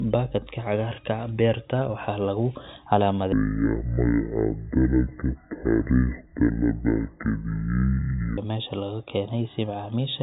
baakadka cagaarka beerta waxaa lagu calaamadeeyaa magaca dalagga, taariikhda la baakadeeyay iyo meesha laga keenay si macaamiisha